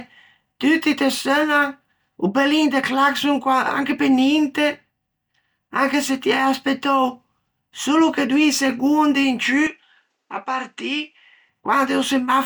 tutti te seunnan o bellin de clacson anche pe ninte, anche se ti æ aspëtou solo che doî segondi in ciù à partî quande o semaforo